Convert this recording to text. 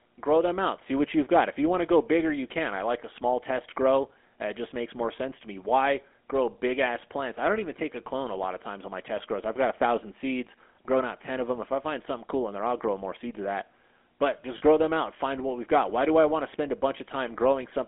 grow them out, see what you've got. If you want to go bigger, you can. I like a small test grow. it just makes more sense to me. Why? grow big ass plants. I don't even take a clone a lot of times on my test grows. I've got a thousand seeds, grown out 10 of them. If I find something cool in there, I'll grow more seeds of that. But just grow them out, find what we've got. Why do I want to spend a bunch of time growing something